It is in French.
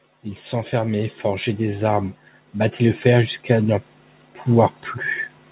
Il s'enfermait, forgeait des armes, battait le fer jusqu'à n'en pouvoir plus.